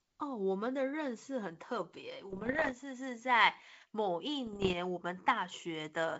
哦，我们的认识很特别，我们认识是在某一年我们大学的